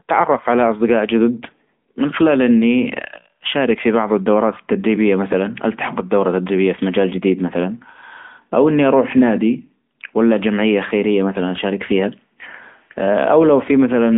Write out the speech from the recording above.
نتعرف على اصدجاء جدد من خلال اني اشارك في بعظ الدورات التدريبية مثلا التحق بدورة تدريبية في مجال جديد مثلا او اني اروح نادي ولا جمعية خيرية مثلا اشارك فيها او لو في مثلا